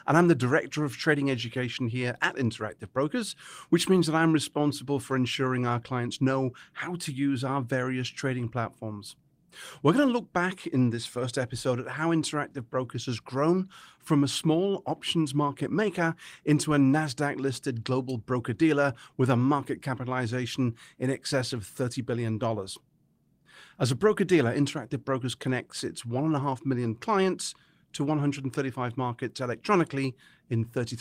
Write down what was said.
and I'm the Director of Trading Education here at Interactive Brokers, which means that I'm responsible for ensuring our clients know how to use our various trading platforms. We're going to look back in this first episode at how Interactive Brokers has grown from a small options market maker into a NASDAQ listed global broker dealer with a market capitalization in excess of $30 billion. As a broker dealer, Interactive Brokers connects its 1.5 million clients to 135 markets electronically in 33